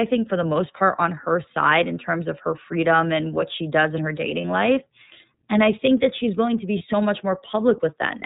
I think, for the most part, on her side in terms of her freedom and what she does in her dating life. And I think that she's willing to be so much more public with that